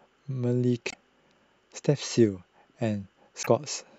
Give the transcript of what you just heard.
Manicare Strepsils and Scott's